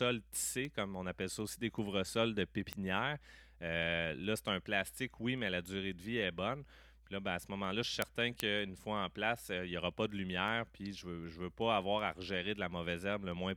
tissé, comme on appelle ça aussi des couvre-sols de pépinière. Euh, là, c'est un plastique, oui, mais la durée de vie est bonne. Puis là, ben, à ce moment-là, je suis certain qu'une fois en place, euh, il n'y aura pas de lumière, puis je ne veux, pas avoir à regérer de la mauvaise herbe le moins